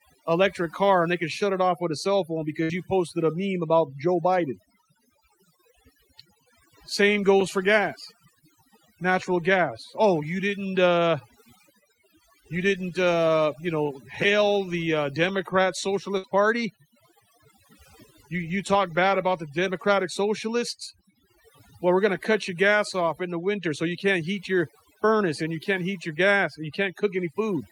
electric car and they can shut it off with a cell phone because you posted a meme about Joe Biden. Same goes for gas, natural gas. Oh, you didn't, uh, you didn't, uh, you know, hail the uh, Democrat Socialist Party. You you talk bad about the Democratic Socialists. Well, we're going to cut your gas off in the winter, so you can't heat your furnace and you can't heat your gas and you can't cook any food.